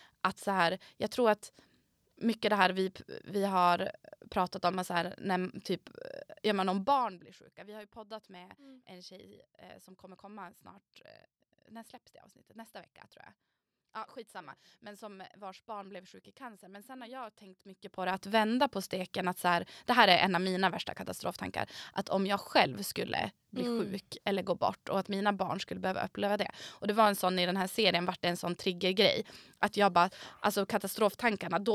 att så här, jag tror att mycket det här vi, vi har pratat om, så här, när, typ, ja, men om barn blir sjuka. Vi har ju poddat med mm. en tjej eh, som kommer komma snart. Eh, när släpps det avsnittet? Nästa vecka tror jag ja, skitsamma, men som vars barn blev sjuk i cancer. Men sen har jag tänkt mycket på det, att vända på steken. Att så här, det här är en av mina värsta katastroftankar. Att om jag själv skulle bli mm. sjuk eller gå bort och att mina barn skulle behöva uppleva det. Och det var en sån i den här serien, vart det en sån triggergrej. Att jag bara, alltså katastroftankarna, då